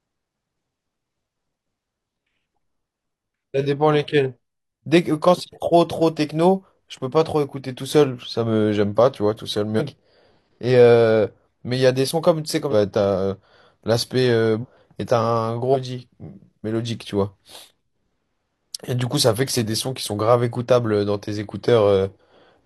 Ça dépend lesquels. Dès que, quand c'est trop trop techno, je peux pas trop écouter tout seul. Ça me j'aime pas, tu vois, tout seul. Mais dingue. Et euh, mais il y a des sons comme tu sais, comme bah, t'as euh, l'aspect euh, Et t'as un gros mélodique, mélodique, tu vois. Et du coup, ça fait que c'est des sons qui sont grave écoutables dans tes écouteurs, euh,